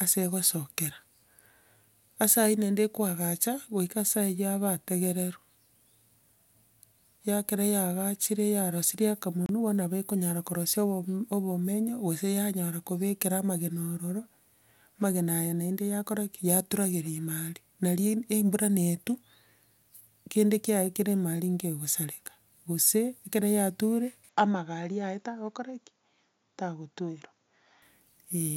ase egosokera. Asa aiywo naende ekoagacha, goika ase aiywo abe ategererwa. Ekero yaagachirie yarosirie akamonwa, nabo ekonyara korosia obo- obomenyo, gose yanyara kobekera amagena ororo, amagena aya naende yakora ki? Yaturageria ime aria. Naria embura na etwa, kende kiaye kere ime aria nkegosareka. Gose ekero yature, amaga aria aeta, akore ki? Tagotuerwa, eeh.